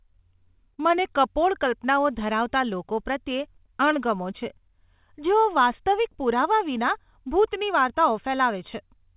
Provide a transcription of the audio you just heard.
મને કપોળ કલ્પનાઓ ધરાવતા લોકો પ્રત્યે અણગમો છે, જેઓ વાસ્તવિક પુરાવા વિના ભૂતની વાર્તાઓ ફેલાવે છે.